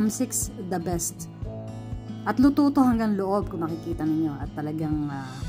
drumsticks, the best. At luto to hanggang loob kung makikita ninyo. At talagang, uh,